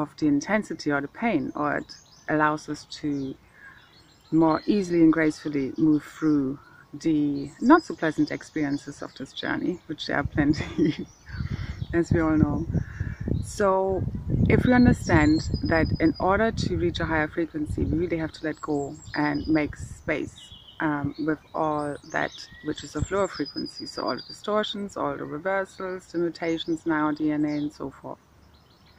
the intensity or the pain or it allows us to more easily and gracefully move through the not so pleasant experiences of this journey which there are plenty as we all know so if we understand that in order to reach a higher frequency, we really have to let go and make space um, with all that which is of lower frequency. So all the distortions, all the reversals, the mutations in our DNA and so forth.